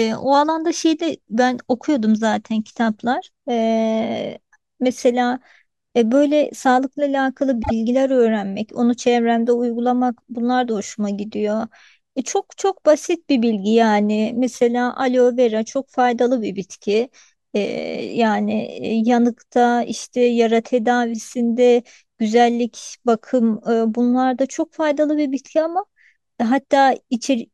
o alanda şeyde ben okuyordum zaten kitaplar. E, mesela e, böyle sağlıkla alakalı bilgiler öğrenmek, onu çevremde uygulamak bunlar da hoşuma gidiyor. E, çok çok basit bir bilgi yani. Mesela aloe vera çok faydalı bir bitki. E, yani e, yanıkta işte yara tedavisinde güzellik, bakım e, bunlar da çok faydalı bir bitki ama Hatta içer,